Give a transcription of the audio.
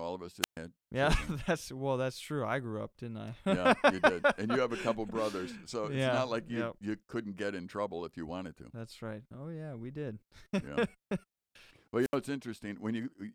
all of us did had yeah that's well that's true i grew up didn't i yeah you did and you have a couple brothers so it's yeah, not like you you couldn't get in trouble if you wanted to that's right oh yeah we did yeah well, it's interesting when you